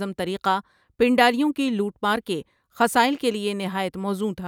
طریقہ پنڈاریوں کی لوٹ مار کے خصائل کے لیے نہایت موزوں تھا